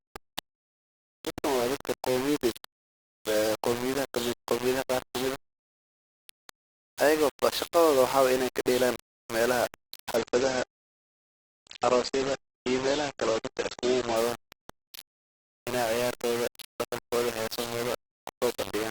Dadkan waa dad qomiyad qaar kamid ah shaqadooda waa inaay ka deelan meelaha dadka iskiugu imaadan